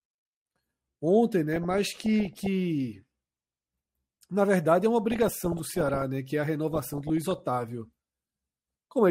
ontem, né? Mas que, que na verdade é uma obrigação do Ceará, né? Que é a renovação do Luiz Otávio. Como ele